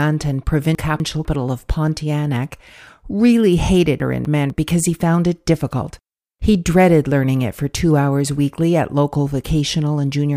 provincial capital of Pontianak, really hated Mandarin because he found it difficult. He dreaded learning it for two hours weekly at local vocational and junior